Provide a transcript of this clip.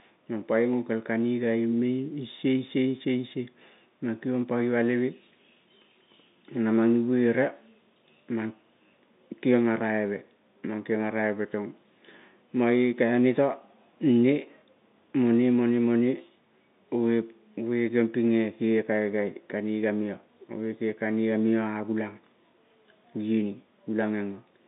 mang pagoi gokel kaniga ingsie ingsie mang gigong pasiva leme, namang ibuere mang kegiong ah raive, mang kegiong araive tong mange kaineto ne mone, mone goge kegiong ping eh. Kege kaikai, kaniga meo, goge kege kaniga meo ah gulang gining gulang gengo.